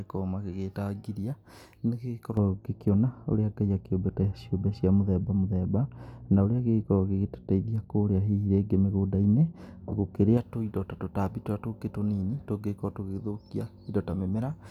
magĩkoragwo magĩgĩta ngiria, nĩ ngĩkoragwo ngĩkĩona ũrĩa Ngai akĩũmbĩte ciũmbe cia mũthemba mũthemba, na ũrĩa gĩkoragwo gĩgĩtũteithia kũrĩa hihi rĩngĩ mĩgũnda-inĩ gũkĩrĩa indo ta tũtambi tũrĩa tũngĩ tũnini, tũrĩa tũngĩgĩkorwo tũgĩthũkia indo ta mĩmera